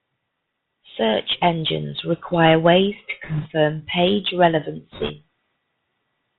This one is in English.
Search engines require ways to confirm page relevancy.